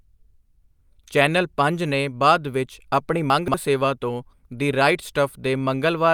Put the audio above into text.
channel ਪੰਜ ਨੇ ਬਾਅਦ ਵਿੱਚ ਆਪਣੀ ਮੰਗ ਸੇਵਾ ਤੋਂ ਦਿ ਰਾਈਟ ਸਟੱਫ ਦੇ ਮੰਗਲਵਾਰ